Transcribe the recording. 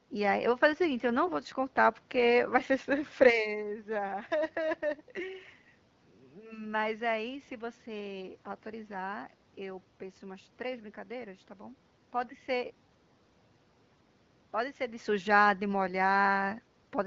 E aí, eu vou fazer o seguinte, eu não vou descontar porque vai ser surpresa. Mas aí, se você autorizar, eu penso em umas três brincadeiras, tá bom? Pode ser, Pode ser de sujar, de molhar, pode